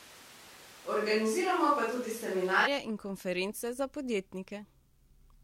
Organiziramo pa tudi seminarje in konference za podjetnike.